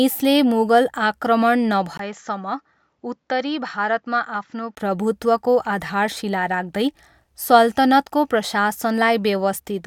मुगल आक्रमण नभएसम्म उत्तरी भारतमा आफ्नो प्रभुत्वको आधारशिला राख्दै सल्तनतको प्रशासनलाई व्यवस्थित